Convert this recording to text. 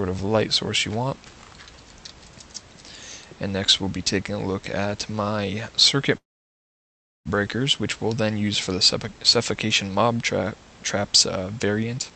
of light source you want. And next we'll be taking a look at my circuit breakers, which we'll then use for the suffocation mob tra traps uh, variant.